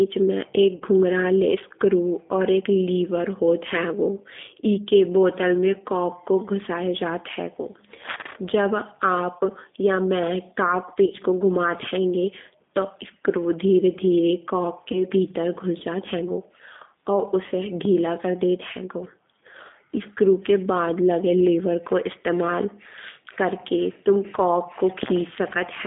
में एक घुंघराले स्क्र्यू और एक लीवर होत हैगो। इकी बोतल में कॉर्क को घुसाये जात हैगो। जब आप या मैं कागपेंच को घुमात हेन्गे तो स्क्र्यू धीरे धीरे कॉर्क के भीतर घुस जात हैगो। और उसे ढीला कर देत हैगो। स्क्र्यू के बाद लगे लीवर को इस्तेमाल करके तुम कॉर्क को खींच सकत